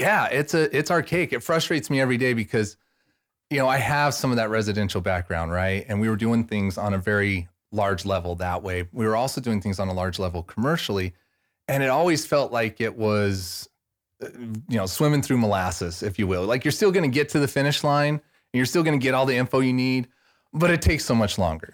yeah, it's a it's archaic. It frustrates me every day because you know, I have some of that residential background, right? And we were doing things on a very large level that way. We were also doing things on a large level commercially, and it always felt like it was eh, you know, swimming through molasses, if you will. Like you're still going to get to the finish line, you're still going to get all the info you need, but it takes so much longer.